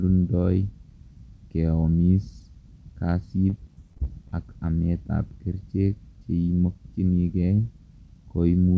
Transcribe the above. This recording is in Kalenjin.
olenyolundoi keomis, kasit, ak amet ab kerichek cheimokyinigei koimuch